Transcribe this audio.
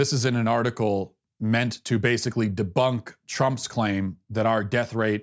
this is in an article meant to basically debunk Trump's claim that our death rate